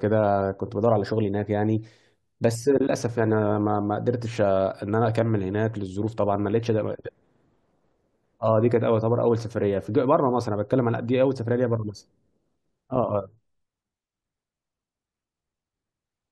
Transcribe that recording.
كده كنت بدور على شغل هناك يعني بس للاسف يعني أنا ما ما قدرتش آه، ان انا اكمل هناك للظروف طبعا ما لقيتش ده اه دي كانت اول تعتبر اول سفريه في بره مصر انا بتكلم على دي اول سفريه ليا بره مصر اه اه